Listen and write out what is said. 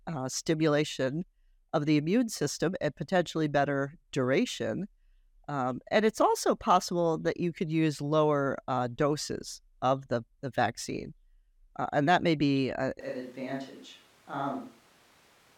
uh, stimulation of the immune system and potentially better duration. Um, and it's also possible that you could use lower uh, doses of the, the vaccine uh, and that may be a, uh, an advantage. Um,